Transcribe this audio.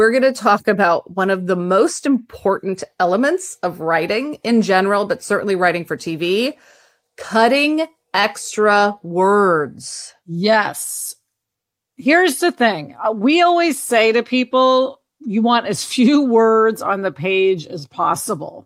going to talk about one of the most important elements of writing in general, but certainly writing for TV cutting extra words. Yes. Here's the thing uh, we always say to people, you want as few words on the page as possible,